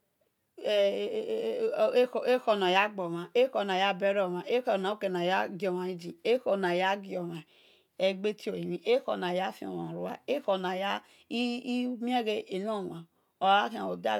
ekhor naya gbomhan, ekhor naya gio mha di ekho naya fion mhanrua ekho na yayelo